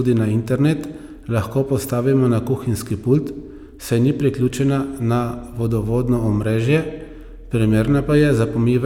tudi na internet, lahko postavimo na kuhinjski pult, saj ni priključena na vodovodno omrežje, primerna pa je za pomivanje